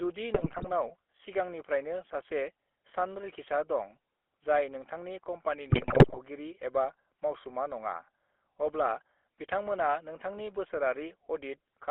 "जुदि नोंथांनाव सिगांनिफ्रायनो सासे सानरिखिसा दं, जाय नोंथांनि कम्पानिनि मावख'गिरि एबा मावसुमा नङा, अब्ला बिथांमोना नोंथांनि बोसोरारि अ'डिट